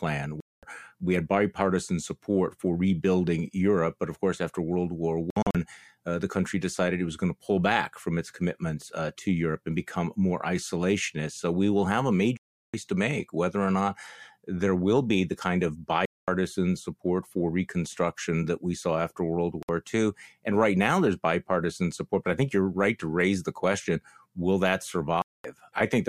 Plan, we had bipartisan support for rebuilding Europe, but of course after World War One, uh, the country decided it was going to pull back from its commitments uh, to Europe and become more isolationist. So we will have a major choice to make whether or not there will be the kind of bipartisan support for Reconstruction that we saw after World War II. And right now there's bipartisan support, but I think you're right to raise the question will that survive? I think there